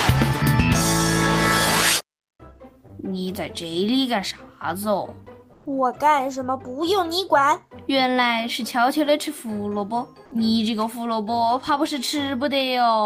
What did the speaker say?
你在这里干啥子哦？我干什么不用你管？原来是悄悄的吃胡萝卜，你这个胡萝卜怕不是吃不得哦？